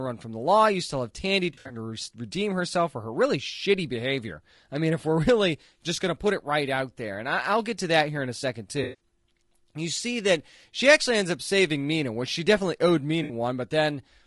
run from the law. You still have Tandy trying to re- redeem herself for her really shitty behavior. I mean, if we're really just going to put it right out there, and I- I'll get to that here in a second too you see that she actually ends up saving Mina, which she definitely owed Mina one, but then